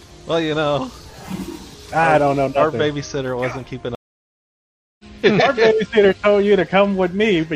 well, you know. I don't know. Nothing. Our babysitter wasn't keeping an our babysitter told you to come with me, but